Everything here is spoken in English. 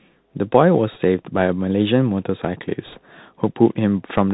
the boy was saved by a Malaysian motorcyclist who pulled him from the